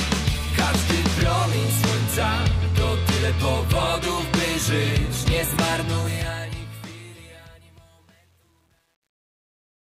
Każdy promień słońca to tyle powodów, by żyć Nie zmarnuj